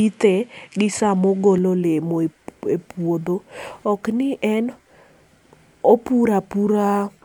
opithe , gi saa ma ogolo olemo e pudho. Ok ni en opuro apura